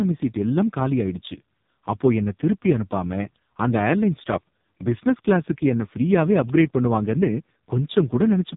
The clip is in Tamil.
சீட் எல்லாம் காலியாயிடுச்சு, அப்போ என்ன திருப்பி அனுப்பாம அந்த ஏர்லைன்ஸ் ஸ்டாஃப் பிசினஸ் கிளா ஸுக்கு என்ன ப்ரீயாவே அப்கிரேட் பண்ணுவாங்கனு கொஞ்சம் கூட நனச்சு